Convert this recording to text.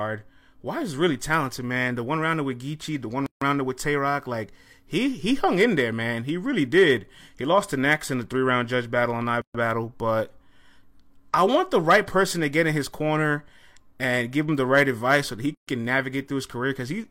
card. Why is really talented, man. The one rounder with Geechee, the one rounder with Tay Rock, like he he hung in there, man. He really did. He lost to Nax in the three round judge battle on iBattle, but I want the right person to get in his corner and give him the right advice so that he can navigate through his career because he